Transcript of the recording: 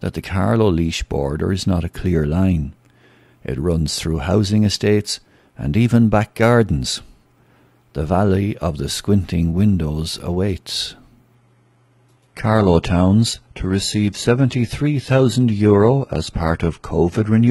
that the Carlow Laois border is not a clear line. It runs through housing estates and even back gardens. The valley of the squinting windows awaits. Carlow towns to receive €73,000 as part of COVID renewal